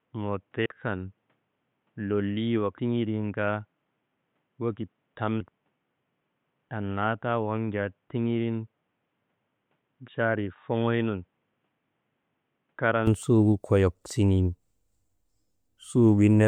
mootoyek kan lolii waka tiŋirin kaa wekit tamsi, annaa taa waŋ jaa tiŋin chaarii foŋoy nun karan suugu koyok siŋen, suugin ner